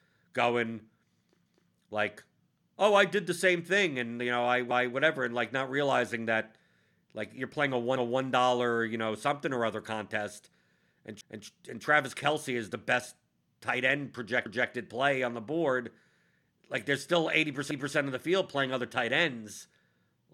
going like, oh, I did the same thing and, you know, I whatever, and like not realizing that like you're playing a $1, you know, something or other contest and, and Travis Kelce is the best tight end projected play on the board. Like there's still 80% of the field playing other tight ends.